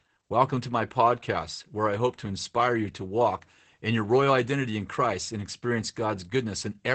Welcome to my podcast, where I hope to inspire you to walk in your royal identity in Christ and experience God's goodness in